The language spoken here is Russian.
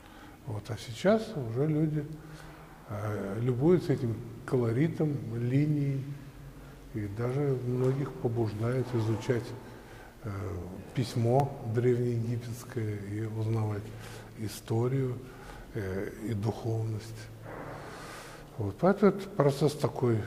Вот. А сейчас уже люди э, любуются этим колоритом, линией, и даже многих побуждает изучать э, письмо древнеегипетское и узнавать историю э, и духовность. Вот. Поэтому этот процесс такой